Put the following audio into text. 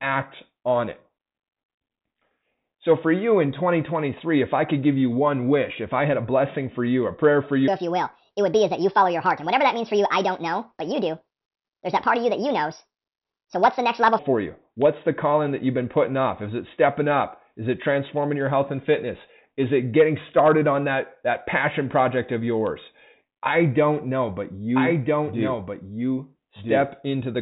act on it. So for you in 2023, if I could give you one wish, if I had a blessing for you, a prayer for you, if you will, it would be is that you follow your heart. And whatever that means for you, I don't know, but you do. There's that part of you that you knows. So what's the next level for you? What's the calling that you've been putting off? Is it stepping up? Is it transforming your health and fitness? Is it getting started on that, that passion project of yours? I don't know, but you do. Step into the